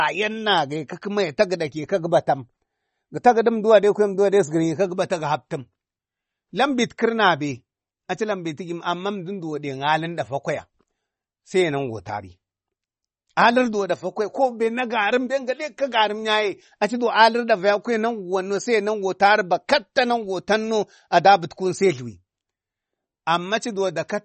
vayanna gakikəma ya tagəɗa taka, gə batam, gə tagəɗa əmduwade kwaya əmduwade azgri ka gə bata ga haptəm, lambit kari nabe achi gambitəgəm. Emdən dewon dang alən dava kwaya sai nangotari, alri duwon dava gwaya ko ben nagawəm, sai ya nangatari ben gadeka agərəm yaye achi duwo alri dava yaukwaya nanguwan, sai nangotari, nangotanno bakatta adabət kawun sai ajluwi. Ama achi duwon da kati